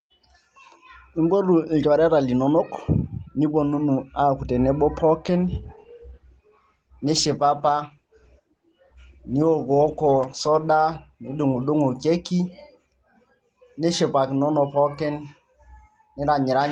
impotu ilchoreta linonok niponunu aaku tenebo pookin nishipapa niokiwoko suda nidung'udung'u keki nishipakinono pookin niranyiranya